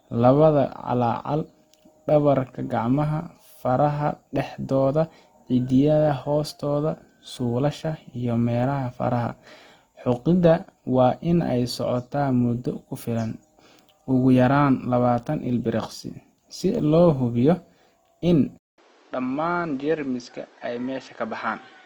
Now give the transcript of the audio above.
labada calaacal, dhabarka gacmaha, faraha dhexdooda, ciddiyaha hoostooda, suulasha, iyo melaha faraha. Xoqidda waa in ay socotaa muddo ku filan, ugu yaraan labatan ilbiriqsi, si loo hubiyo in dhammaan jeermiska ay meesha ka baxaan.